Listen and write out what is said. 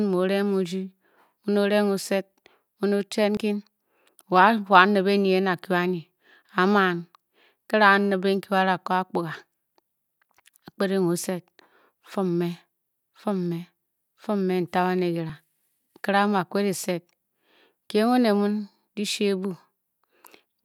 mu o-reng o-rdi, mun o-reng o-sed mun, sed nkin, wo a-fu a-nibe nyi yen akyu anyi, a-a man nkere a-a nibe nkyi ba da ko akpuga, ba kpedeng o esed, fum me, fumme n ta baned kira, nkere amu a-k-phed e-sed kyeng one mun kishi ebui